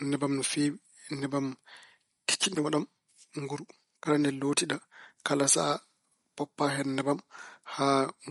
nebam no feewi, nebam kecciɗinoojam nguru. Kala nde lootiɗa, kala sahaa, poppaa hen nebam haa